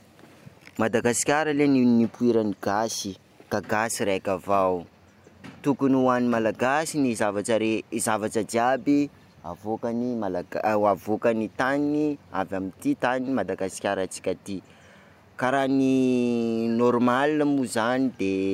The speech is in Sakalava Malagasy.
Madagasikara ley no nipoiran'ny gasy ka gasy raika avao, tokony ho an'ny Malagasy ny zavatra rehet- zavatra jiaby avoakan'ny Malag- avoakan'ny tany avy amin'ity tany Madagasikarantsika ty, ka raha ny normal mo zany de